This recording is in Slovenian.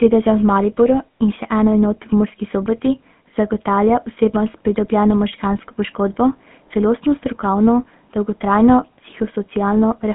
sedežem v Mariboru in še eno enoto v Murski Soboti zagotavlja osebam s pridobljeno možgansko poškodbo celostno strokovno dolgotrajno psihosocialno